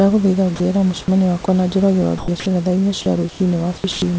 ndagũthaitha ongerera mũcemanio wakwa na njoroge wa mbiacara thaa inya cia rũciinĩ wabici-inĩ